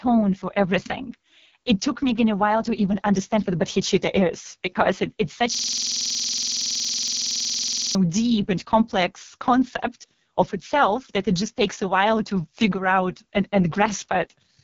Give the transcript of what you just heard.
tone for everything. It took me again a while to even understand what bodhicitta is because it, it's such know, deep and complex concept of itself that it just takes a while to figure out and, and grasp it.